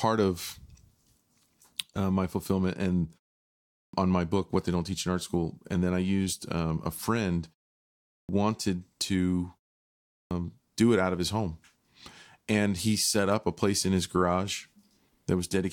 part of uh, my fulfillment and on my book what they don't teach in art school and then i used um, a friend wanted to um, do it out of his home and he set up a place in his garage that was dedicated